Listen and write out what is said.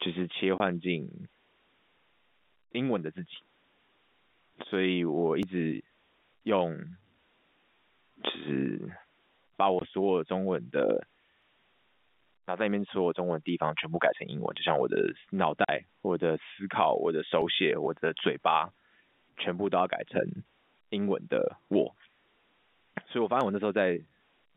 就是切换进英文的自己，所以我一直用就是把我所有中文的。然后在那边说中文的地方全部改成英文，就像我的脑袋、我的思考、我的手写、我的嘴巴，全部都要改成英文的我。所以，我发现我那时候在，